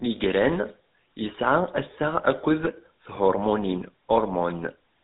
migraine yesɛa assaɣ akked thurmunin hormones